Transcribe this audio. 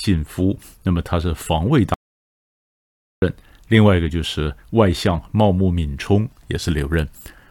信夫，那么他是防卫大任；另外一个就是外相茂木敏充，也是留任。